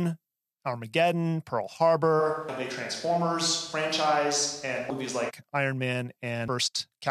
Armageddon, Pearl Harbor, Bay Transformers franchise, and movies like Iron Man and first